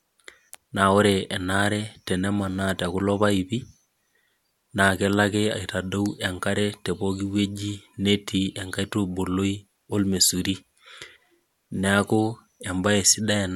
na ore enaare tenemanaa tekulo paipi, naa kelo ake aitadou enkare te pooki wueji netii enkaitubului ormesuri. Neeku ebae sidai ena